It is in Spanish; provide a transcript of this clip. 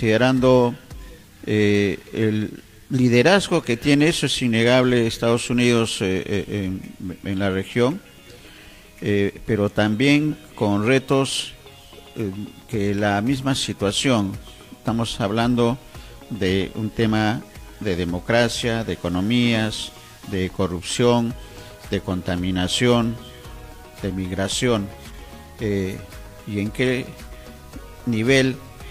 considerando eh, el, liderazgo que tiene, eso es innegable, Estados Unidos eh, eh, en, la región, eh, pero también con retos que la misma situación, estamos hablando de un tema de democracia, de economías, de corrupción, de contaminación, de migración, y en qué nivel